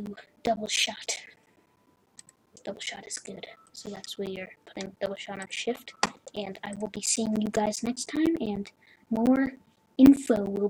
double shot. Double shot is good. So that's where you're putting double shot on shift. And I will be seeing you guys next time, and more info will